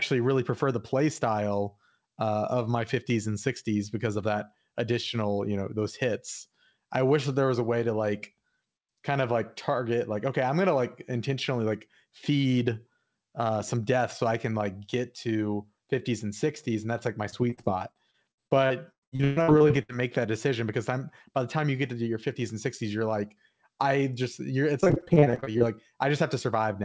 actually really prefer the play style uh, of my 50s and 60s because of that additional you know those hits i wish that there was a way to like kind of like target like okay i'm gonna like intentionally like feed uh some death so i can like get to 50s and 60s and that's like my sweet spot but you don't ever really get to make that decision because I'm by the time you get to your 50s and 60s, you're like, I just you're it's like panic. Like you're like, I just have to survive